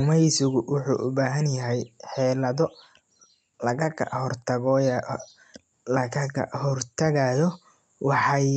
Kalluumaysigu wuxuu u baahan yahay xeelado lagaga hortagayo